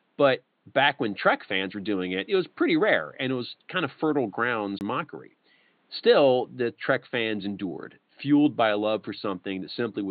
But back when Trek fans were doing it, it was pretty rare and it was kind of fertile grounds mockery. Still, the Trek fans endured, fueled by a love for something that simply would